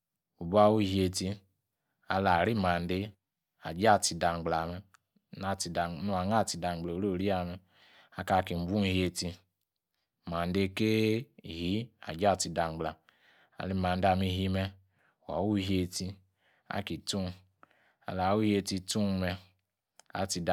mande ote wu bai wi ishetsi alasri madi aji'atsi nda. ngbala ndangbala, natsin me, na hat angang ats, udangbala orori me, akaki inbung iyetsi, mande ya! kee ishi aja atsi ndangbala. Alimande amishime, noa wi' sha ishietsi aki isung. Ala wishetsi asung me, atsi